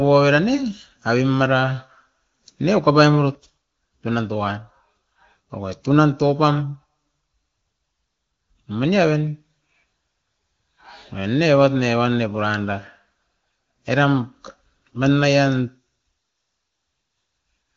oiran ne abi mara neko pam urut. Tunan toam okoi tunan toupam mani aven, oin ne oit ne evan ne puranda. Eram manai an